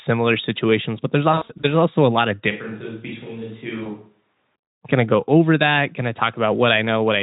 similar situations, but there's also, there's also a lot of differences between the two. Gonna go over that. Gonna talk about what I know, what I